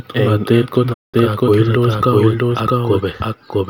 Eng etunatet kotesetai koildos kawek ak kobek.